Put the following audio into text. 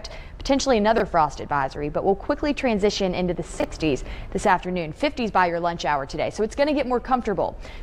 potentially another frost advisory, but we'll quickly transition into the 60s this afternoon, 50s by your lunch hour today. So it's going to get more comfortable.